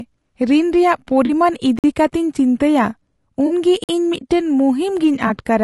ᱨᱤᱱ ᱨᱮᱭᱟᱜ ᱯᱚᱨᱤᱢᱟᱱ ᱤᱫᱤ ᱠᱟᱛᱮᱧ ᱪᱤᱱᱛᱟᱹᱭᱟ ᱩᱱᱜᱮ ᱤᱧ ᱢᱤᱫᱴᱟᱝ ᱢᱩᱦᱤᱢ ᱜᱮᱧ ᱟᱴᱠᱟᱨᱟ